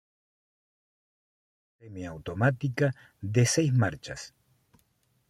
Tiene una caja de cambios semiautomática de seis marchas.